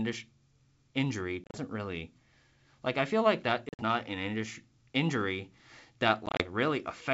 injury doesn't really, like I feel like that is not an injury that like really affects